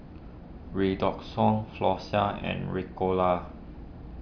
Redoxon Floxia and Ricola